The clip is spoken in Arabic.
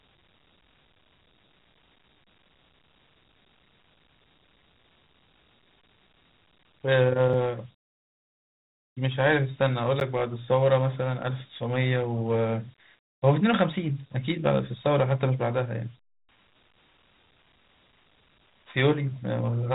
آه، مش عارف استنى اقول لك بعد الثورة مثلا 1900 و هو في 52 اكيد بعد في الثورة حتى مش بعدها يعني فيولي آه،